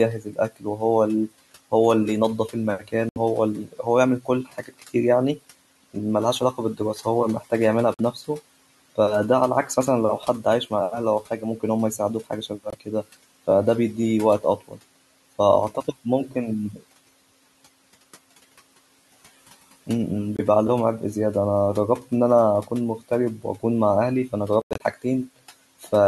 يجهز الأكل وهو ال... هو اللي ينظف المكان وهو اللي... هو يعمل كل حاجات كتير يعني ملهاش علاقة بالدراسة هو اللي محتاج يعملها بنفسه فده على العكس مثلا لو حد عايش مع أهله أو حاجة ممكن هم يساعدوه في حاجة شبه كده فده بيديه وقت أطول فأعتقد ممكن م-م، بيبقى عليهم عبء زيادة أنا جربت إن أنا أكون مغترب وأكون مع أهلي فأنا جربت الحاجتين